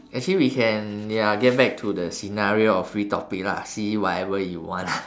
actually we can ya get back to the scenario of free topic lah see whatever you want ah